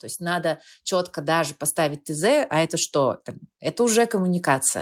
то есть надо четко даже поставить ТЗ, а это что? это уже коммуникация,